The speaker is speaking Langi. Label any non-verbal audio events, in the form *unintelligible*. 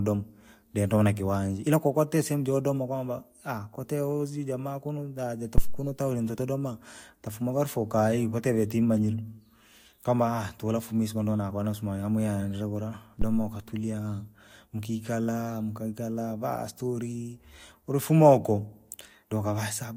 udoma, nidoma na kiwanja ila kokwati sehemu judoma kwamba, *hesitation* kuti uzi jamaa kuno jajetufu kuno *unintelligible* ntodoma tafuma golfo kai kote vetimajiri, kwamba *hesitation* tulafuma isiko ndonakonasuma yamwiya nzukula, domoka tulia mukikala, mkaikala basi tuli. Ulifuma uko, dokavahesabu